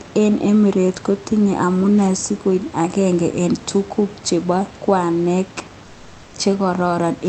eng Emirates kotinye amune sikoik agenge eng tukuk chebo kwenet chekororon